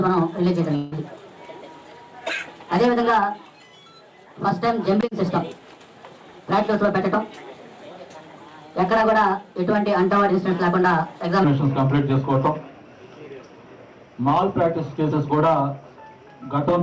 మనం రిలీజ్ చేయడం జరిగింది అదేవిధంగా ఫస్ట్ టైం జంపింగ్ సిస్టమ్ ప్రాక్టికల్స్లో పెట్టడం ఎక్కడ కూడా ఎటువంటి అంటవర్డ్ ఇన్సిడెంట్స్ లేకుండా ఎగ్జామినేషన్స్ కంప్లీట్ చేసుకోవటం మాల్ ప్రాక్టీస్ కేసెస్ కూడా గతంతో